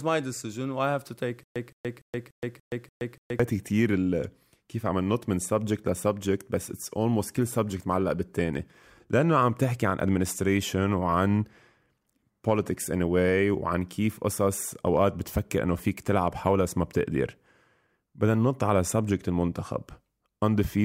my decision I have to take كتير ال... كيف عم ننط من سبجكت لسبجكت بس اتس اولموست كل سبجكت معلق بالتاني لانه عم تحكي عن ادمنستريشن وعن بوليتكس ان واي وعن كيف قصص اوقات بتفكر انه فيك تلعب حولها بس ما بتقدر بدنا ننط على سبجكت المنتخب undefeated